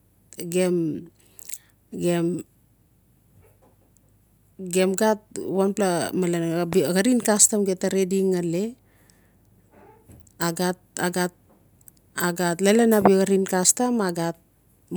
gem- gem- gem xat wanpla malen xarin xastam xee ta riadi xale a xat a xat lalan a bia xarin xastam a xat